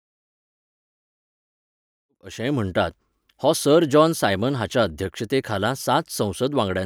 भारतीय वैधानीक आयोगाक सायमन आयोग अशेंय म्हण्टात, हो सर जॉन सायमन हाच्या अध्यक्षतेखाला सात संसद वांगड्यांचो